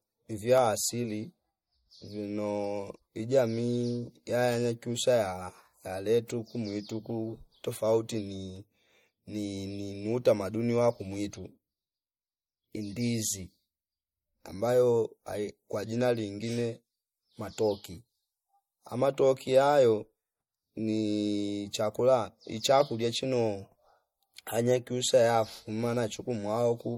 ivya asili vino ijamii yaeneke kumsaya y a yale tuku muuituku tafouti ni- ni- nimu tamaduni waku mwitu indizi ambayo ai kwa jina lingine matoki, amatoki ayo ni chakula ichakulia chino anyakusya yafi mma nachukumwa wao